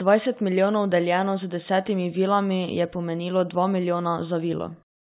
Dvajset milijonov deljeno z desetimi vilami je pomenilo dva milijona za vilo.